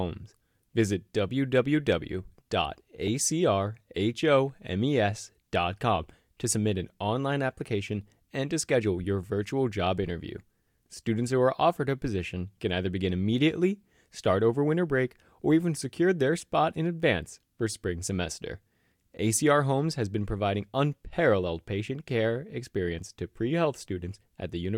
Homes. Visit www.acrhomes.com to submit an online application and to schedule your virtual job interview. Students who are offered a position can either begin immediately, start over winter break, or even secure their spot in advance for spring semester. ACR Homes has been providing unparalleled patient care experience to pre health students at the